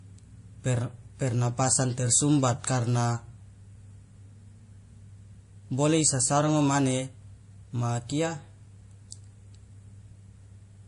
per pernapasan tersumbat karna bole isasarongo mane ma kia